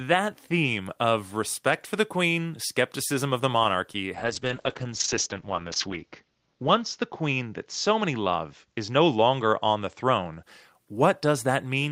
That theme of respect for the Queen, skepticism of the monarchy has been a consistent one this week. Once the Queen that so many love is no longer on the throne, what does that mean